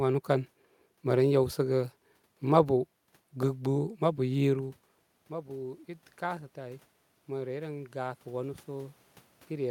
mə ren yewsəgə mabu gɨggɓú, mabu yiru, mabu i kasətə ai mə rey ren gakə wanuso ire